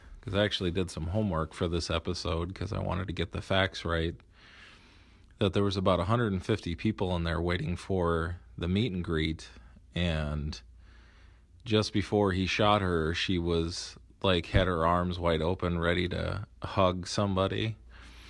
because I actually did some homework for this episode because I wanted to get the facts right, that there was about 150 people in there waiting for the meet and greet, and just before he shot her, she was like had her arms wide open, ready to hug somebody.